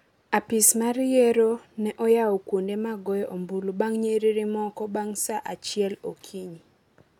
Apis mar yiero ne oyawo kuonde mag goyo ombulu bang’ nyiriri moko bang’ saa achiel okinyi.